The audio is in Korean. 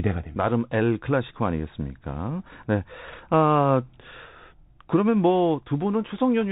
기대가 됩니다. 나름 엘 클라시코 아니겠습니까? 네. 아 그러면 뭐 두 분은 추석 연휴에도